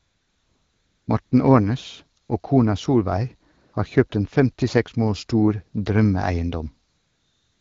Morten Aarnes og kona Solveig har kjøpt en 56 mål stor drømmeeiendom.